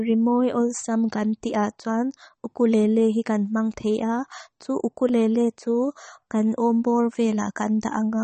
Rimoy onsam kan tia tuan ukulele hi kan mang tea. Tu ukulele tu kan ombor vela kan da'a nga.